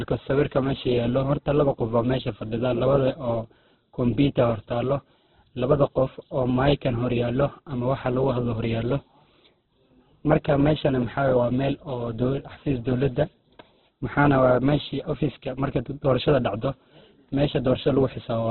arko sawirka mesha yalo waxan arki haya lawa qof oo computer hayo marka waa xafiska